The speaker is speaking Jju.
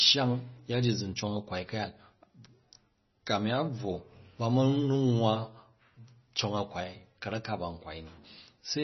cyang yya ji cong a kwai ka̱ya, kamin a bvwo ba ma nu nwwa cong a kwai ka̱rak ka ban kwai ni. sai